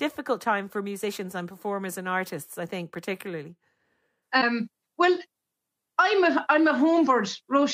difficult time for musicians and performers and artists i think particularly um, well i'm a i'm a homebird Roisin